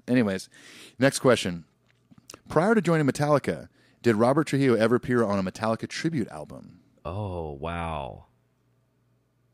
Anyways, next question. Prior to joining Metallica, did Robert Trujillo ever appear on a Metallica tribute album? Oh wow,